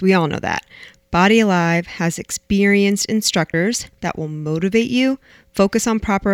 we all know that. Body Alive has experienced instructors that will motivate you, focus on proper